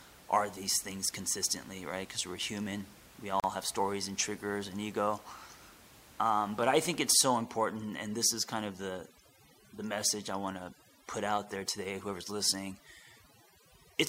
are these things consistently right because we're human we all have stories and triggers and ego um, but i think it's so important and this is kind of the the message i want to put out there today whoever's listening it's